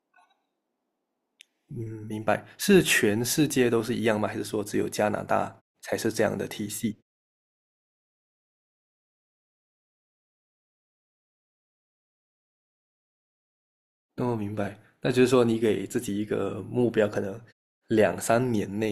嗯，明白。是全世界都是一样吗？还是说只有加拿大才是这样的体系？哦，明白。那就是说，你给自己一个目标，可能两三年